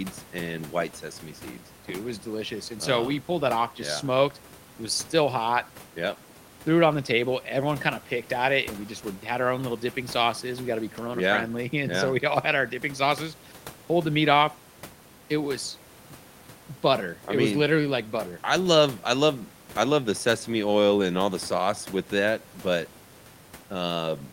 seeds and white sesame seeds. Dude, it was delicious. And so uh-huh. we pulled that off, just yeah. smoked, it was still hot. Yeah. Threw it on the table. Everyone kind of picked at it, and we just were had our own little dipping sauces. We got to be Corona yeah. friendly, and yeah. so we all had our dipping sauces. Pulled the meat off. It was butter. I it mean, was literally like butter. I love, I love, I love the sesame oil and all the sauce with that, but um,